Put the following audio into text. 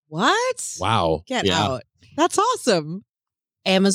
what wow get yeah. out that's awesome amazon